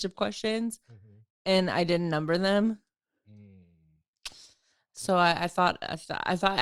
questions mm-hmm. and I didn't number them. Mm. So I, I, thought I thought I thought I